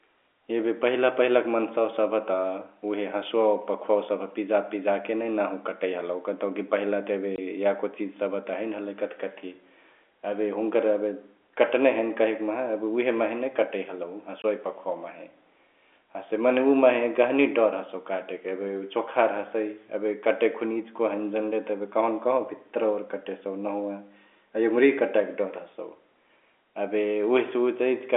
एबे पहिला पहिलाक मन्सवा सभ त उहे हसुवावा पखुवावा सभ पिजपिजा के नै नांहु कटई हलउ कतौकी पहिला त एबे याको चिज सभ त हैने हलई कथिकथी । एबे हुन्कर एबे कटनै हैने कहैक माहा एबे उहे माहे नै कटई हलउ हसुवावा पखुवावा माहे । हसे मने उ माहे गहनी डर हसउ कटेके एबे चोखार हसै एबे कटैक खुनि इचिको हैने जन्ले त कहनकहंवा भित्रा ओर कटेसउ नंहुवा अ एङुरिया कटाइके डर हसौ । एबे उहेसे उ चैं